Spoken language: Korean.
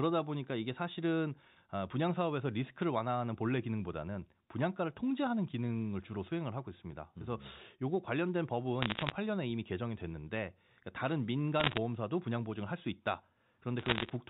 그러다 보니까 이게 사실은 아, 분양 사업에서 리스크를 완화하는 본래 기능보다는 분양가를 통제하는 기능을 주로 수행을 하고 있습니다. 그래서 음. 요거 관련된 법은 2008년에 이미 개정이 됐는데 그러니까 다른 민간 보험사도 분양 보증을 할 수 있다. 그런데 그걸 이제